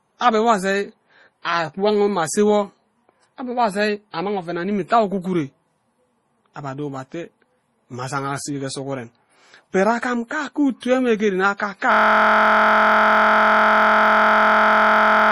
abhe wo asei akpan ema asese wo ebhe wo asai annang oven anum ate juct agogore abhe aabo wo gba ate gima ajaga aso ge sughuren but agam kake uta ke ren akaka